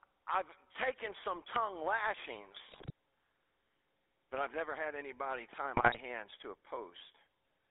I've taken some tongue lashings, but I've never had anybody tie my hands to a post